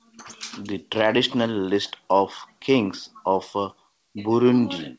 The traditional list of Kings of Burundi.